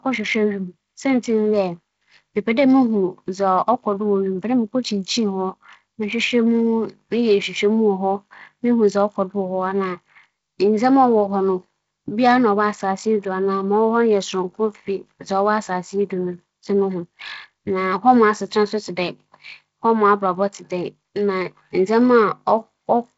po ase nyinara